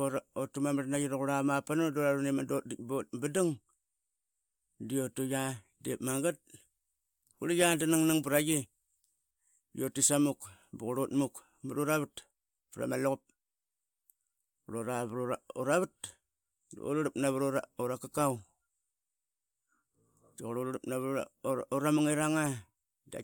but u mamarl naiqi ranqura mapanu durarun imudu rariap butu, di yutuya. Dip magat qurlia da nangnang braiqi, utit samuk qurlot muk muru ra vat prama inqup. qrlora mara vat urarlap navrora kakau, tkiakar urarlap navat ura mungirang,